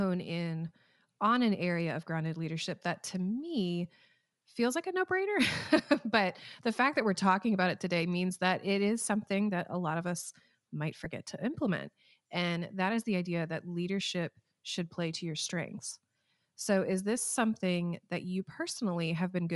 hone in on an area of grounded leadership that to me feels like a no brainer. but the fact that we're talking about it today means that it is something that a lot of us might forget to implement. And that is the idea that leadership should play to your strengths. So, is this something that you personally have been